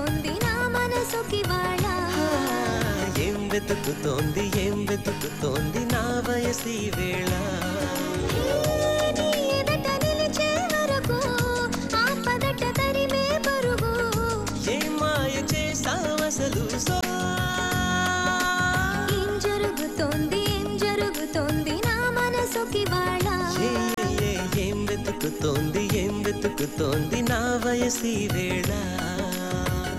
నా మనసుకి వాళ్ళ ఏం వెతుకుతోంది ఏం వెతుకుతోంది నా వయసి వేళ వెతుకుతోంది ఏం వెతుకుతోంది నా వయసి వేళ